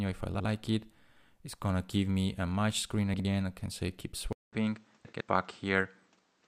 If I like it, it's gonna give me a match screen again. I can say keep swiping, get back here.